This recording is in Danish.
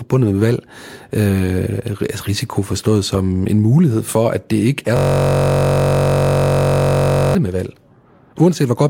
forbundet med valg. Øh, altså risiko forstået som en mulighed for, at det ikke er, det med valg. Uanset hvor godt